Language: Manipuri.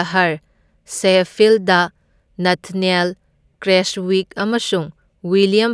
ꯁꯍꯔ ꯁꯦꯍꯐꯤꯜꯗ ꯅꯊꯥꯅ꯭ꯌꯦꯜ ꯀ꯭ꯔꯦꯁꯋꯤꯛ ꯑꯃꯁꯨꯡ ꯋꯤꯜꯂ꯭ꯌꯝ